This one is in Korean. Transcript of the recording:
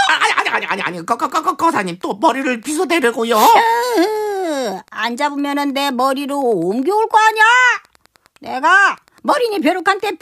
아, 아니 아니 아니 아니 아니 거거 거 거사님 또 머리를 빗어대려고요. 안잡으면내 머리로 옮겨올 거아니 내가 머리니 벼룩한테